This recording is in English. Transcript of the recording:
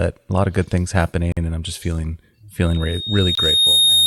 a lot of good things happening, and I'm just feeling feeling re- really grateful and